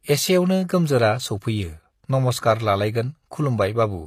एसेआवनो गोमजोरा सौफैयो नमस्कार लालायगोन खुलुमबाय बाबु